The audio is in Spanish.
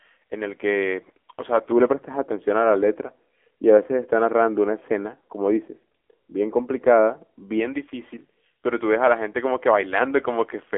en el que, o sea, tú le prestas atención a la letra y a veces está narrando una escena, como dices, bien complicada, bien difícil, pero tú ves a la gente como que bailando, como que